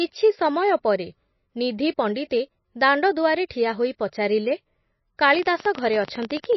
କିଛି ସମୟ ପରେ, ନିଧି ପଣ୍ଡିତେ ଦାଣ୍ଡଦୁଆରେ ଠିଆହୋଇ ପଚାରିଲେ, କାଳିଦାସ ଘରେ ଅଛନ୍ତି କି ।